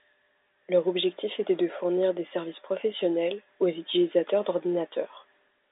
Leur objectif était de fournir des services professionnels aux utilisateurs d'ordinateurs.